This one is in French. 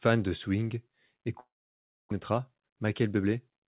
fan de swing, écoute Sinatra, Michael Bublé